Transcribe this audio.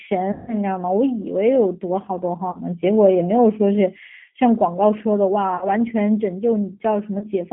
神你知道吗？我以为有多好多好呢，结果也没有说是像广告说的哇，完全拯救你，叫什么解